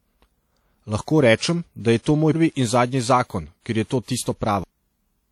Lahko rečem, da je to moj prvi in zadnji zakon, ker je to tisto pravo.